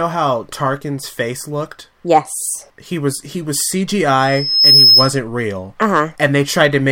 how Tarkin's face looked? Yes. He was he was CGI and he wasn't real. Uh-huh. And they tried to make